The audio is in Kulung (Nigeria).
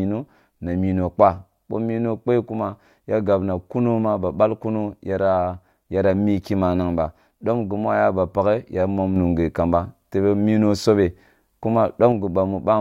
mino na mino kpa bo miro kpe kuma ya gabna kuro ma ba bal kuno yara yara miki manag ba dom gimu yaba pakhe mom ninge ba tebe miro sobe kuma dom gi ba mu